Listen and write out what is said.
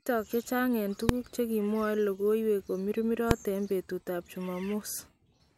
Kitook ak chechang en tukuk chekimwaen lokoywek komirmirot en betut ab chumamos